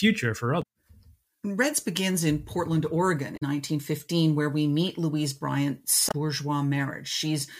future for Reds begins in Portland, Oregon 1915, where we meet Louise Bryant bourgeois marriage. She's